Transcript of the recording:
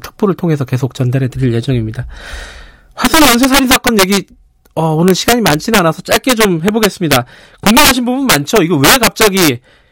특보를 통해서 계속 전달해 드릴 예정입니다. 화성 연쇄 살인 사건 얘기 어, 오늘 시간이 많지는 않아서 짧게 좀 해보겠습니다. 궁금하신 부분 많죠? 이거 왜 갑자기